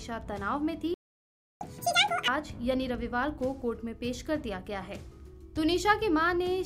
तनाव में थी शीजान को आज यानी रविवार को कोर्ट में पेश कर दिया गया है तुनिशा की मां ने